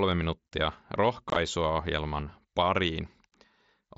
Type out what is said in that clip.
minuuttia rohkaisua ohjelman pariin.